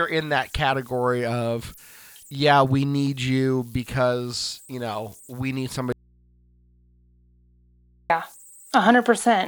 in that category of yeah, we need you because you know we need somebody Yeah, a hundred percent,